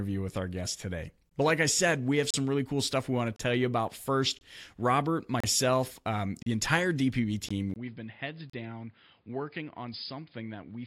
interview with our guest today. But like I said, we have some really cool stuff we want to tell you about. First, Robert, myself, um, the entire DPB team, we've been heads down working on something that we